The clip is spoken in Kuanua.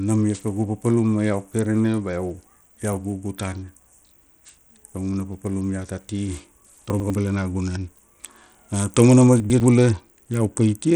nam ia kaugu papalum ma iau kairane ba iau, iau gugu tana. Kaugu mana papalum iat ati tago ra balanagunan. A taumana magit bula iau paitia